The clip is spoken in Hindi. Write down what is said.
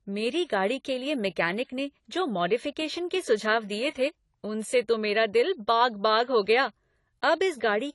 मेरी गाड़ी के लिए मैकेनिक ने जो मॉडिफ़िकेशन के सुझाव दिए थे, उनसे तो मेरा दिल बाग़ बाग़ हो गया। अब इस गाड़ी